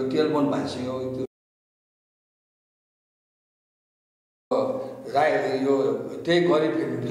तेल बन भाइसक्यो त्यो राई यो त्यही गरिब